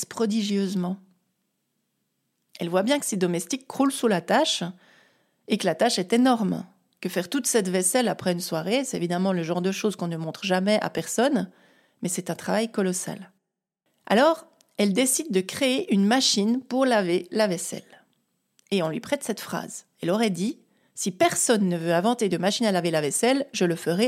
prodigieusement. Elle voit bien que ses domestiques croulent sous la tâche et que la tâche est énorme. Que faire toute cette vaisselle après une soirée, c'est évidemment le genre de choses qu'on ne montre jamais à personne, mais c'est un travail colossal. Alors, elle décide de créer une machine pour laver la vaisselle. Et on lui prête cette phrase. Elle aurait dit Si personne ne veut inventer de machine à laver la vaisselle, je le ferai